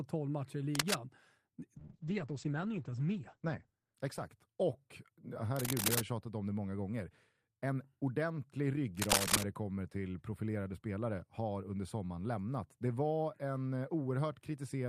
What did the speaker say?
12 matcher i ligan, det är att Osimhen inte ens med. Nej, exakt. Och, herregud, vi har tjatat om det många gånger en ordentlig ryggrad när det kommer till profilerade spelare har under sommaren lämnat. Det var en eh, oerhört kritiserad